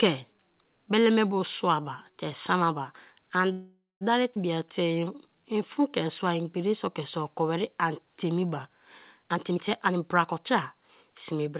ke bele me bo suaba te se ma ba, an darite biate; en fon ke soar, ipheri so ke soar, oko weri an teime ba, a teime te ani mbraka-otra sme bra